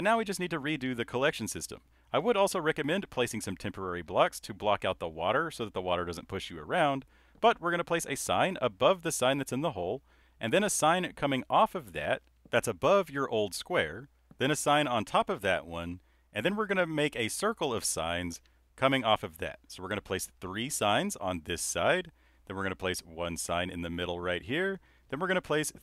now we just need to redo the collection system. I would also recommend placing some temporary blocks to block out the water so that the water doesn't push you around, but we're going to place a sign above the sign that's in the hole, and then a sign coming off of that that's above your old square, then a sign on top of that one, and then we're going to make a circle of signs coming off of that. So we're going to place three signs on this side, then we're going to place one sign in the middle right here, then we're going to place